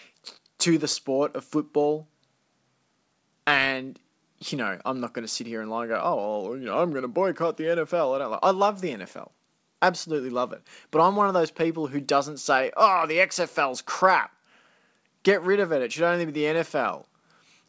to the sport of football. And, you know, I'm not going to sit here and lie and go, oh, well, you know, I'm going to boycott the NFL. I don't like, I love the NFL. Absolutely love it. But I'm one of those people who doesn't say, oh, the XFL's crap. Get rid of it. It should only be the NFL.